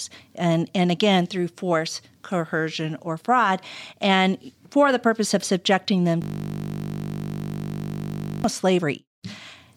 And, and again, through force, coercion, or fraud. And for the purpose of subjecting them almost slavery